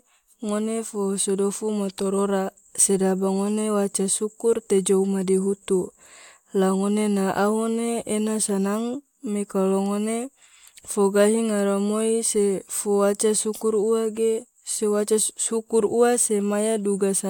ngone fo sodofu matorora, sedaba ngone waca sukur te jou madihutu, la ngone na ahu ne ena sanang, me kalo ngone fo gahi ngaramoi se fo waca syukur ua ge se waca sukur ua semaya duga